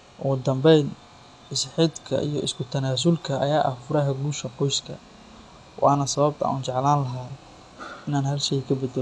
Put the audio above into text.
Ugu dambeyn, is-xidhka iyo isu-tanaasulka ayaa ah furaha guusha qoyska, waana sababta aan u jeclaan lahaa in aan hal shay ka badalo: